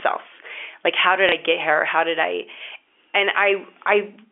themselves. Like how did I get here? How did I? and I I